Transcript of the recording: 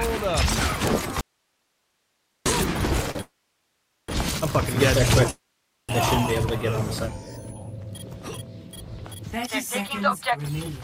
Hold up fucking get. they quick, they shouldn't be able to get on the side. They're taking the objective.